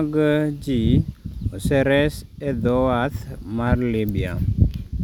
ji oseres e dho wath mar Libya